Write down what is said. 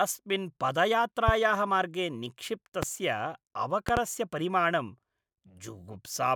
अस्मिन् पदयात्रायाः मार्गे निक्षिप्तस्य अवकरस्य परिमाणं जुगुप्साभावं